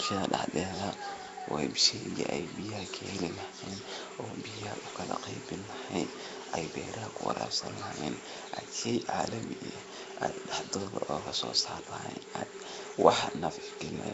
bulshadha daxdetha oy mishinka ay biyaha kaheli oo biyaha ukala qeybiyahen ay beeraha kuwarabsadhan wa sheey calimi ah daxdodha ogasosara wax nafci gilin